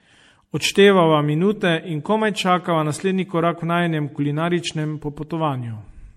Odštevava minute in komaj čakava naslednji korak v najinem kulinaričnem popotovanju.